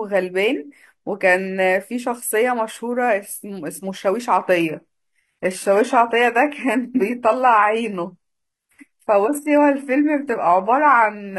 وغلبان وكان آه، في شخصيه مشهوره اسم... اسمه الشاويش عطيه الشاويش عطيه ده كان بيطلع عينه فبصي هو الفيلم بتبقى عبارة عن